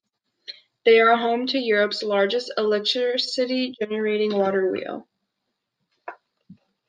They are home to Europe's largest electricity-generating water wheel.